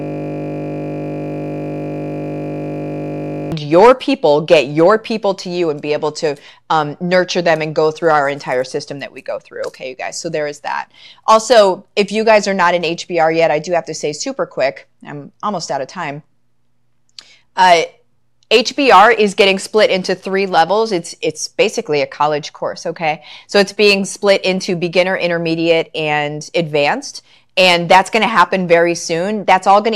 your people, get your people to you, and be able to um, nurture them and go through our entire system that we go through. Okay, you guys. So there is that. Also, if you guys are not in HBR yet, I do have to say super quick. I'm almost out of time. Uh, HBR is getting split into three levels. It's it's basically a college course, okay? So it's being split into beginner, intermediate, and advanced, and that's going to happen very soon. That's all going